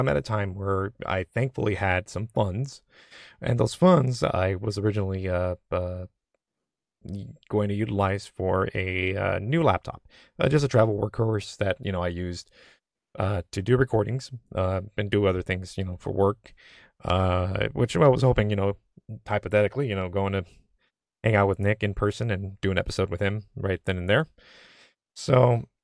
at a time where I thankfully had some funds. And those funds I was originally uh, uh going to utilize for a uh, new laptop, uh, just a travel workhorse that, you know, I used uh, to do recordings uh, and do other things, you know, for work. Uh, which I was hoping, you know, hypothetically, you know, going to hang out with Nick in person and do an episode with him right then and there. So